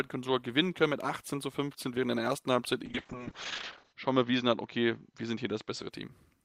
können, sogar gewinnen können mit 18 zu 15, während in der ersten Halbzeit Ägypten schon bewiesen hat, okay, wir sind hier das bessere Team.